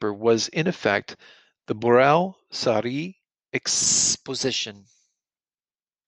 was in effect the Borel-Serre exposition.